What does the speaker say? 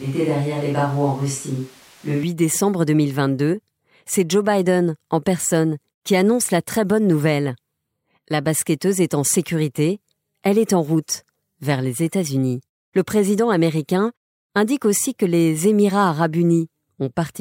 était derrière les barreaux en Russie. Le 8 décembre 2022, c'est Joe Biden, en personne, qui annonce la très bonne nouvelle. La basketteuse est en sécurité, elle est en route vers les États-Unis. Le président américain indique aussi que les Émirats arabes unis ont